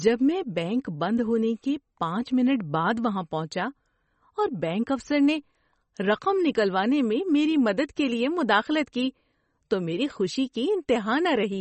جب میں بینک بند ہونے کے پانچ منٹ بعد وہاں پہنچا اور بینک افسر نے رقم نکلوانے میں میری مدد کے لیے مداخلت کی تو میری خوشی کی انتہا نہ رہی۔